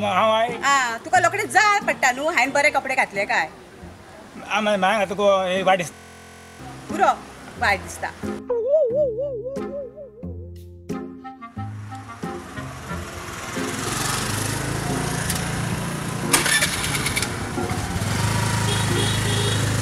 तुका लोकडे जाय पडटा न्हू हांवें बरे कपडे घातले काय आम- वाट दिसता पुरो दिसता